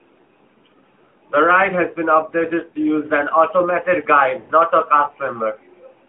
The ride has been updated to use an automated guide, not a cast-member.